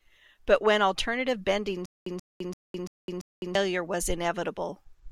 But when alternative bending failure was inevitable.